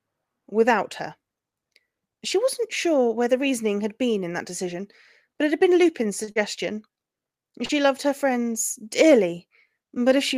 Without her. She wasn't sure where the reasoning had been in that decision, but it had been Lupin's suggestion. She loved her friends dearly, but if she